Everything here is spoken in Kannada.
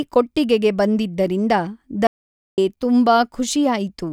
ಕೊಟ್ಟಿಗೆಗೆ ಬಂದಿದ್ದರಿಂದ ತುಂಬಾ ಖುಷಿಯಾಯಿತು.